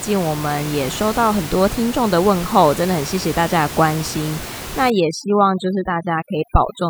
近我们也收到很多听众的问候，真的很谢谢大家的关心。那也希望就是大家可以保重